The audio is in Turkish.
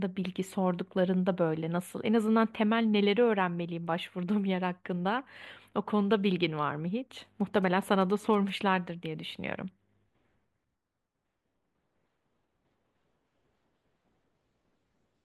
bilgi sorduklarında böyle nasıl? En azından temel neleri öğrenmeliyim başvurduğum yer hakkında? O konuda bilgin var mı hiç? Muhtemelen sana da sormuşlardır diye düşünüyorum.